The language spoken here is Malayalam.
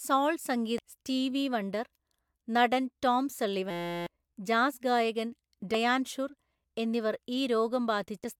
സോൾ സംഗീതജ്ഞൻ സ്റ്റീവി വണ്ടർ, നടൻ ടോം സള്ളിവൻ, ജാസ് ഗായകൻ ഡയാൻ ഷുർ എന്നിവർ ഈ രോഗം ബാധിച്ച പ്രശസ്തരായ